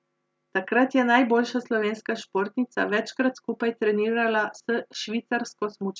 Takrat je najboljša slovenska športnica večkrat skupaj trenirala s švicarsko